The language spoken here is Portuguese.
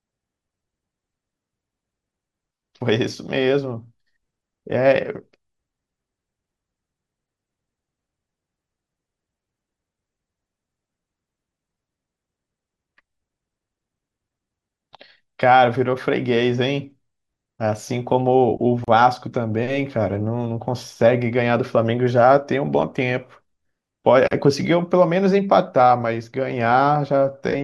Foi isso mesmo. É, cara, virou freguês, hein? Assim como o Vasco também, cara, não, não consegue ganhar do Flamengo já tem um bom tempo. Pode, conseguiu pelo menos empatar, mas ganhar já tem,